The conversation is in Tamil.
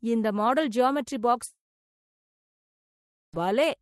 இந்த மாடல் ஜியாமெட்ரி பாக்ஸெல்லாம் பலே!